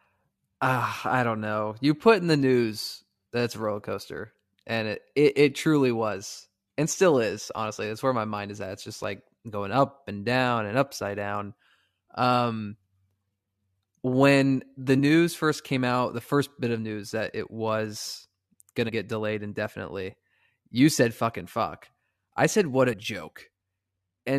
Uh, I don't know. You put in the news that's a roller coaster, and it, it, it truly was, and still is. Honestly, that's where my mind is at. It's just like going up and down and upside down. Um, when the news first came out, the first bit of news that it was going get delayed indefinitely, you said fucking fuck. I said, what a joke.